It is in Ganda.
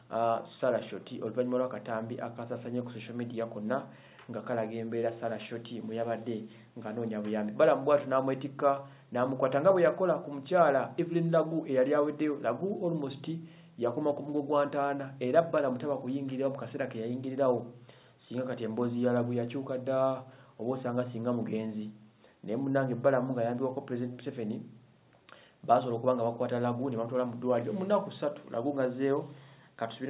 sarashoti oluvannyuma lwakatambi akasasanye ku social media konna nga kalaga embeera sarashoti mweyabadde ng'anoonya buyambi balamu bwatyo n'amwetikka n'amukwata nga bwe yakola ku mukyala evelin lagu eyali aweddeyo lagu olmost yakoma ku mugo gwa ntaana era balamu taba kuyingirirawo mu kaseera keyayingirirawo singa kati emboozi yalagu yakyuka dda oba osanga singa mugenzi naye munange ebbalamu ngaayambibwako president museveni basobola okuba nga bakwata lagu ne bamutwala mu ddwaliro munaku ssatu lagu ngazeewo katusubire